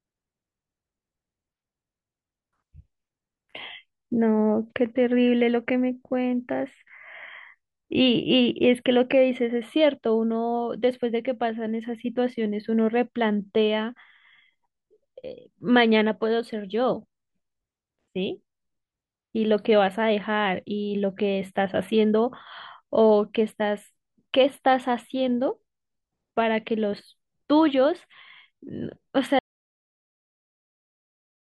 no, qué terrible lo que me cuentas. Y, y, y es que lo que dices es cierto, uno después de que pasan esas situaciones, uno replantea, mañana puedo ser yo, ¿sí? Y lo que vas a dejar y lo que estás haciendo o que estás, qué estás haciendo para que los tuyos, n- o sea,